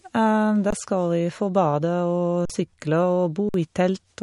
Da skal vi få bade og sykle og bo i telt